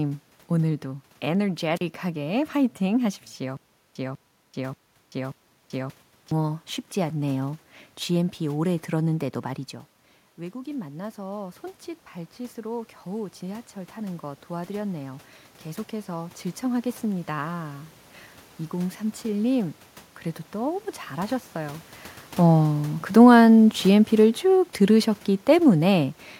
오늘도 에너제릭하게 파이팅 하십시오. 영어 쉽지 않네요. GMP 오래 들었는데도 말이죠. 외국인 만나서 손짓 발짓으로 겨우 지하철 타는 거 도와드렸네요. 계속해서 질청하겠습니다. 2037님, 그래도 너무 잘하셨어요. 어, 그동안 GMP를 쭉 들으셨기 때문에